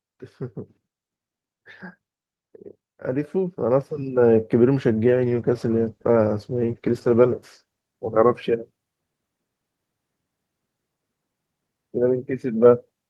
عارفه انا اصلا كبير مشجعي نيوكاسل يعني آه اسمه ايه كريستال بالاس ما تعرفش يعني كده مين كسب بقى